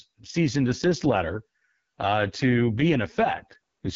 cease and desist letter uh, to be in effect. The